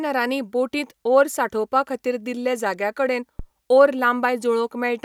बोटींत ओअर सांठोवपाखातीर दिल्ले जाग्याकडेन ओअर लांबाय जुळोवंक मेळटा.